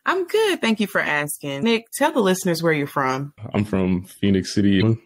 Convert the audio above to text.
I'm good. Thank you for asking. Nick, tell the listeners where you're from. I'm from Phenix City,